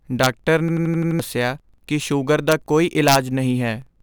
Doctor ਨੇ ਦੱਸਿਆ ਕਿ ਸ਼ੂਗਰ ਦਾ ਕੋਈ ਇਲਾਜ ਨਹੀਂ ਹੈ।